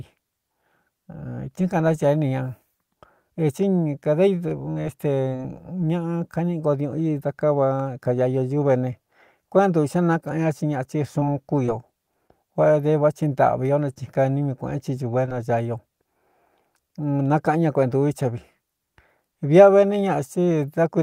vi tɨn knáña éni ña ētsí kada ídun éste ñaꞌa kaniꞌinko diuꞌun i da ká va kaa io dúve ne kuéꞌentūvi sá nákaꞌan ña tsi ñaꞌa chi xuun kúio vuá de vá tsi ntaꞌva io né tsikaními kuēꞌen chí ñuvu é naña io nákaꞌan ña kueꞌe ntūví cha vi viꞌa vene ñaꞌa thí dá kui